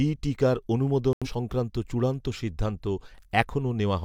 D টিকার অনুমোদন সংক্রান্ত চূড়ান্ত সিদ্ধান্ত এখনও নেওয়া